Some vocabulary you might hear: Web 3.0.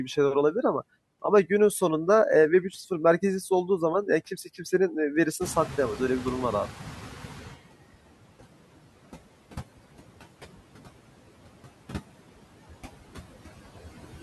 gibi şeyler olabilir ama ama günün sonunda e, Web 3.0 merkezcisi olduğu zaman e, kimse kimsenin e, verisini saklayamaz. Öyle bir durum var abi.